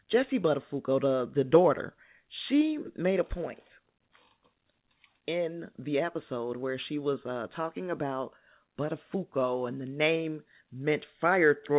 Jesse Buttafuoco, the, the daughter, she made a point in the episode where she was uh, talking about Buttafuoco and the name meant fire